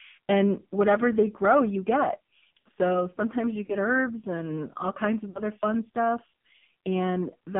And whatever they grow, you get. So sometimes you get herbs and all kinds of other fun stuff and